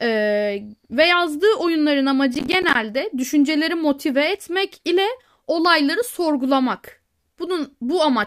Ee, ve yazdığı oyunların amacı genelde düşünceleri motive etmek ile olayları sorgulamak. Bunun bu